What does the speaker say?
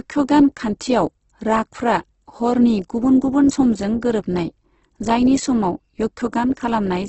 यक्षगान खान्थियाव, रागफ्रा हरनि गुबुन गुबुन समजों गोरोबनाय, जायनि समाव यक्षगान खालामनाय